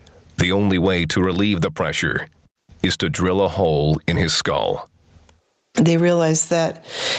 The only way to relieve the pressure is to drill a hole in his skull. They realized that